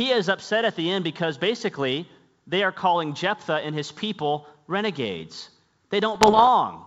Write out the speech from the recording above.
is upset at the end because basically they are calling Jephthah and his people renegades. They don't belong,